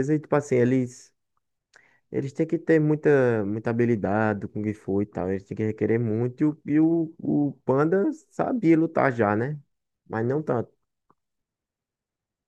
e tipo assim, eles, eles têm que ter muita, muita habilidade do Kung Fu e tal, eles têm que requerer muito, e, o, e o, o Panda sabia lutar já, né? Mas não tanto.